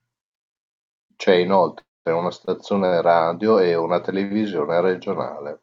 C'è inoltre una stazione radio e una televisione regionale.